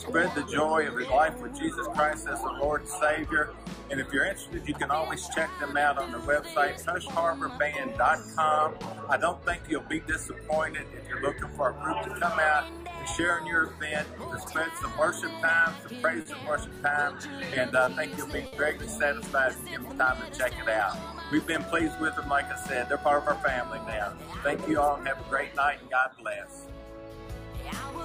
spread the joy of life with Jesus Christ as the Lord and Savior. And if you're interested, you can always check them out on their website, hushharborband.com. I don't think you'll be disappointed if you're looking for a group to come out and share in your event, to spend some worship time, some praise and worship time. And uh, I think you'll be greatly satisfied if you give them time to check it out. We've been pleased with them, like I said. They're part of our family now. Thank you all and have a great night and God bless.